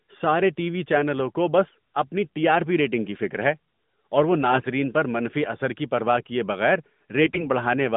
سارے TV چینلوں کو بس اپنی ٹی آر پی ریٹنگ کی فکر ہے اور وہ ناظرین پر منفی اثر کی پرواہ کیے بغیر ریٹنگ بڑھانے